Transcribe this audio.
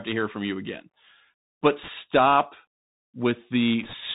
to hear from you again. But stop with the